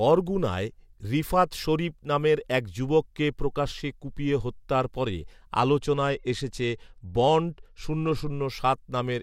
বরগুণায় রিফাত শরীফ নামের এক যুবককে প্রকাশ্যে কুপিয়ে হত্যার পরে আলোচনায় এসেছে বন্ড শূন্য শূন্য সাত নামের